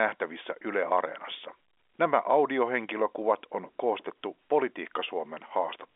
nähtävissä Yle Areenassa. Nämä audiohenkilökuvat on koostettu Politiikka Suomen